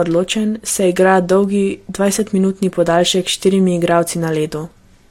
neodločen, se igra dolgi, dvajsetminutni podaljšek s štirimi igralci na ledu.